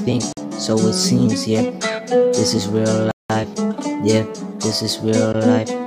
think, so it seems, yeah. This is real life, yeah, this is real life,